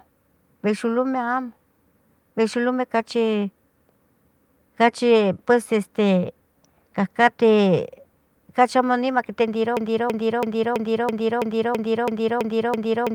behxulomeh amo, behxulomeh cachi cachi pues este cahcateh cachi amo nima quentenderoua